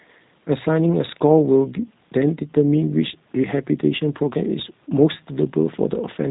assigning a score will be then determine which rehabilitation programme is most suitable for the offender